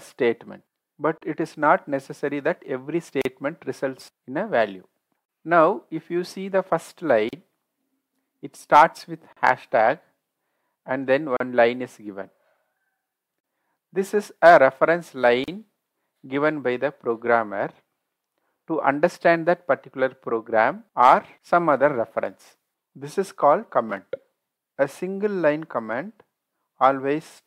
statement but it is not necessary that every statement results in a value. Now if you see the first line it starts with hashtag and then one line is given. This is a reference line given by the programmer to understand that particular program or some other reference. This is called comment. A single line comment always